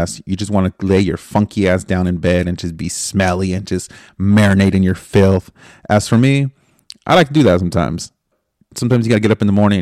you just want to lay your funky ass down in bed and just be smelly and just marinate in your filth. As for me, I like to do that sometimes sometimes you got to get up in the morning and